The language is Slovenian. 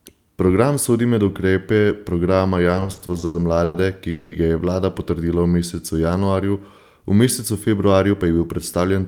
Program sodi med ukrepe programa Jamstvo za mlade, ki ga je vlada potrdila v mesecu januarju, v mesecu februarju pa je bil predstavljen